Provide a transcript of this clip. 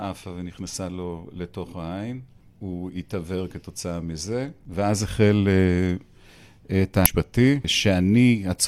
עפה ונכנסה לו לתוך העין. הוא התעוור כתוצאה מזה, ואז החל אה, אה, תהליך משפטי, שאני,